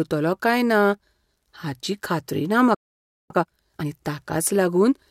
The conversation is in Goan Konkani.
करतलो काय ना हाची खात्री ना म्हाका, आनी ताकाच लागून